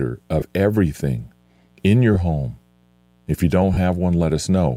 of everything in your home. If you don't have one, let us know.